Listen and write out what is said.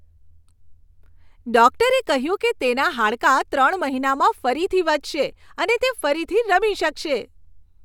ડૉક્ટરે કહ્યું કે તેનાં હાડકાં ત્રણ મહિનામાં ફરીથી વધશે અને તે ફરીથી રમી શકશે.